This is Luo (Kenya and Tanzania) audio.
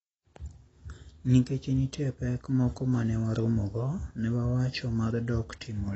Nikech ne nitie pek moko ma ne waromogo, ne wachano mar dok timo